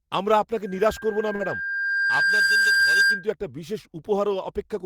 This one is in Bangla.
আমরা আপনাকে নিরাশ করব না, ম্যাডাম। আপনার জন্য ঘরে কিন্তু একটা বিশেষ উপহারও অপেক্ষা